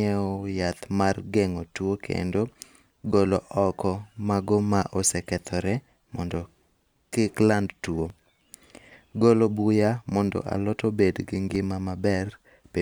nyiewo yath mar geng'o tuo kendo golo oko mago ma osekethore mondo kik land tuo. Golo buya mondo alot obed gi ngima maber, be